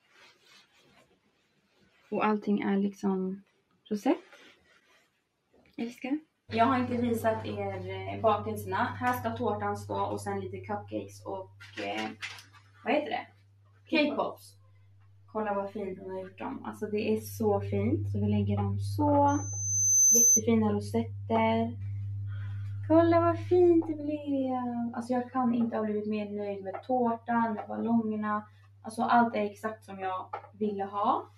Och allting är liksom rosett. Älskar. Jag har inte visat er eh, bakelserna. Här ska tårtan stå och sen lite cupcakes och eh, vad heter det? Cake pops. Kolla vad fint hon har gjort dem. Alltså det är så fint. Så vi lägger dem så. Jättefina rosetter. Kolla vad fint det blev! Alltså jag kan inte ha blivit mer nöjd med tårtan, med ballongerna. Alltså allt är exakt som jag ville ha.